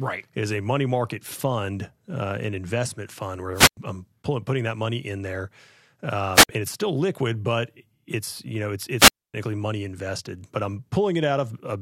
Right. It is a money market fund, uh, an investment fund where I'm, pulling, putting that money in there. Um, and it's still liquid, but it's, you know, it's, it's technically money invested, but I'm pulling it out of a